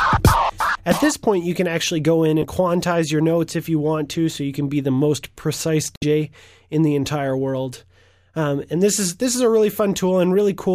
point, you can actually go in quantize your notes if you want to, so you can be the most precise DJ in the entire world. Um, and this is this is a really fun tool and really cool